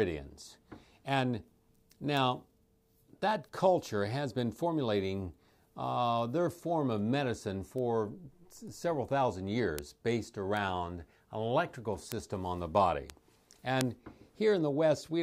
meridians. And now, that culture has been formulating uh, their form of medicine for several thousand years based around an electrical system on the body. And here in the West, we